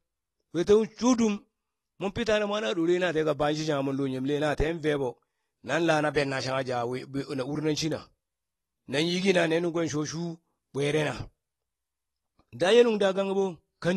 beretue shu dum mon pitana mwa na ɗore na teka baan shangha monlo yemle na ten ve ɓo na la na benna shangha ja na urinan shina na yiki na ne nun kwen sho shu ɓwerena, daye nuŋ dagangɓo kan